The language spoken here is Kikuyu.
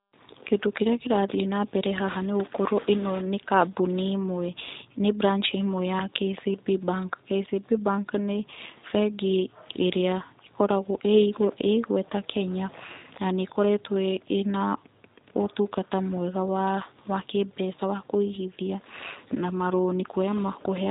Kĩndu kĩrĩa kĩrathiĩ na mbere haha nĩ gũkorwo ĩno nĩ kambuni ĩmwe, nĩ [cs branch ĩmwe ya KCB bank. KCB bank nĩ bengi ĩrĩa ĩkoragwo ĩĩ igweta Kenya na nĩ ĩkoretwo ĩna ũtungata mwega wa kĩmbeca wa kũigithia, na ma loan kũheana